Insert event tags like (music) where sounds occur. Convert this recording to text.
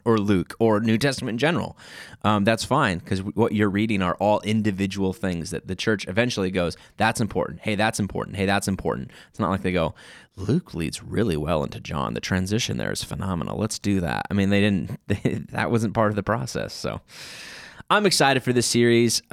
or Luke or New Testament in general. Um, that's fine because what you're reading are all individual things that the church eventually goes, that's important. Hey, that's important. Hey, that's important. It's not like they go, Luke leads really well into John. The transition there is phenomenal. Let's do that. I mean, they didn't, they, (laughs) that wasn't part of the process. So I'm excited for this series.